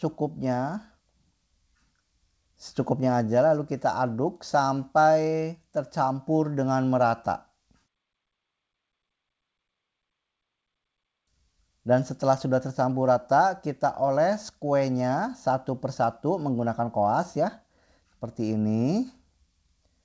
secukupnya. Secukupnya aja lalu kita aduk sampai tercampur dengan merata. Dan setelah sudah tercampur rata, kita oles kuenya satu persatu menggunakan koas ya. Seperti ini.